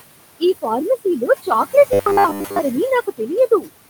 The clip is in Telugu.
ఈ ఫార్మసీలో చాక్లెట్లు కూడా అమ్ముతారని నాకు తెలియదు!